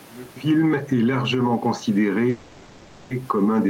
Le film est largement considéré comme un des